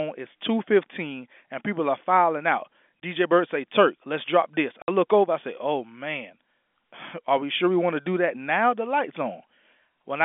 it's 2:15 and people are filing out. DJ Bird say, "Turk, let's drop this." look over, I say, "Oh man. are we sure we want to do that now the lights on?" When